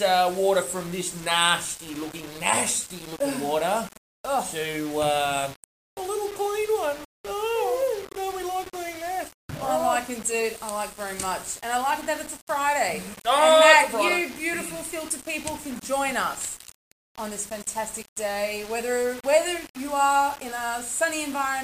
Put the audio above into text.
uh, water from this nasty looking, nasty looking water to uh, a little clean one. Oh, no, we like being that. Oh. I like it, indeed. I like very much. And I like that it's a Friday. Oh, and that Friday. you beautiful filter people can join us on this fantastic day. Whether whether you are in a sunny environment,